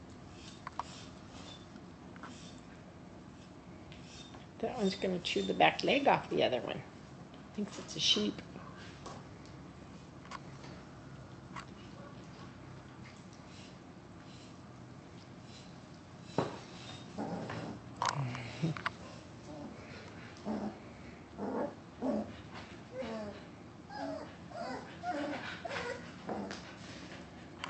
That one's going to chew the back leg off the other one. Thinks it's a sheep.